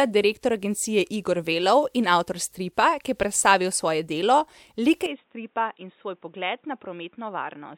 direktor agencije Igor Velov in avtor stripa, ki je predstavil svoje delo, like iz stripa in svoj pogled na prometno varnost.